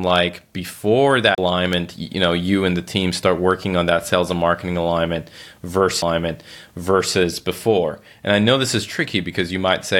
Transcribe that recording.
like before that alignment you know you and the team start working on that sales and marketing alignment versus before and i know this is tricky because you might say